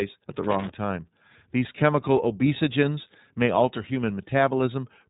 at the wrong time. These chemical obesogens may alter human metabolism,